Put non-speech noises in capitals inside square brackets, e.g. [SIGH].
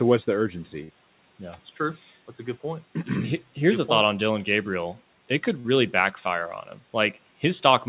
what's the urgency? Yeah, it's true. That's a good point. [CLEARS THROAT] Here's good a point. thought on Dylan Gabriel. It could really backfire on him. Like his stock